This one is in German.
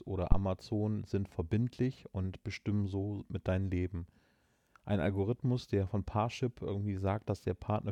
oder Amazon sind verbindlich und bestimmen so mit deinem Leben. Ein Algorithmus, der von Parship irgendwie sagt, dass der Partner